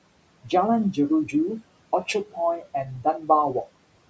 Jalan Jeruju Orchard Point and Dunbar Walk